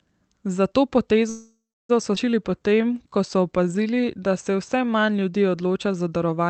Za to potezo so odločili po tem, ko so opazili, da se vse manj ljudi odloča za darovanje